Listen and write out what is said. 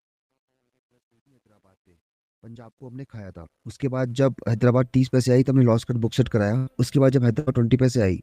हमने दो limit plus करी थी हैदराबाद पे पंजाब को हमने खाया था उसके बाद जब हैदराबाद तीस पैसे आई तो हमने लॉस कट बुक सेट कराया उसके बाद जब हैदराबाद ट्वेंटी पैसे आई